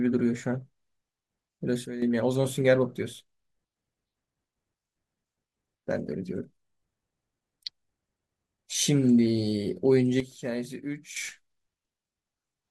gibi duruyor şu an. Öyle söyleyeyim ya. O zaman Sünger Bob diyorsun. Ben de öyle diyorum. Şimdi oyuncu hikayesi 3.